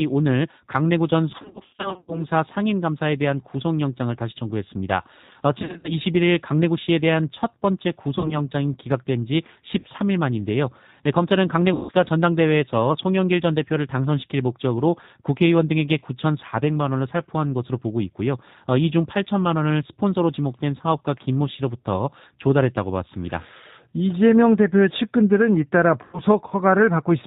오늘 강내구전 한국수자원공사 상임감사에 대한 구속영장을 다시 청구했습니다. 어, 지난달 21일 강내구 씨에 대한 첫 번째 구속영장이 기각된 지 13일 만인데요. 네, 검찰은 강내구 씨가 전당대회에서 송영길 전 대표를 당선시킬 목적으로 국회의원 등에게 9,400만 원을 살포한 것으로 보고 있고요. 어, 이중 8천만 원을 스폰서로 지목된 사업가 김모 씨로부터 조달했다고 봤습니다. 이재명 대표의 측근들은 잇따라 보석 허가를 받고